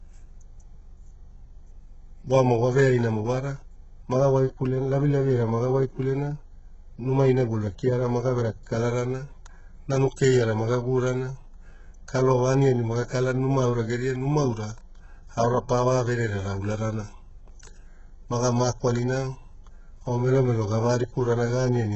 vooma voveaina mo wara lavilavi airana maga waikulena numa inagulura kia gave lakakalara, nanu keiara mage vurana. kalova aniani mage kalana numa aura geria, numa aura aora pa vavererera ularana mako alina o melomelo gavarikurana aniani